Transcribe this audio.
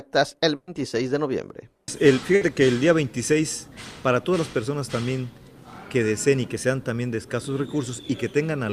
actas el 26 de noviembre. fíjate que el día 26, para todas las personas también que deseen y que sean también de escasos recursos y que tengan